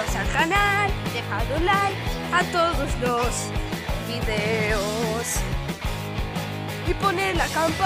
suscribiros al canal, dejad un like a todos los videos y poner la